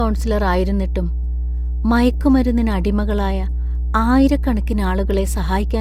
councillor ആയിരുന്നിട്ടും, മയക്കുമരുന്നിന് അടിമകളായ ആയിരക്കണക്കിന് ആളുകളെ സഹായിക്കാൻ